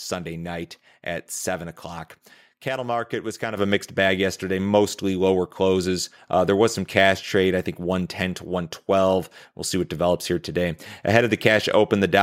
Sunday night at 7 o'clock. Cattle market was kind of a mixed bag yesterday, mostly lower closes. Uh, there was some cash trade, I think 110 to 112. We'll see what develops here today. Ahead of the cash open, the Dow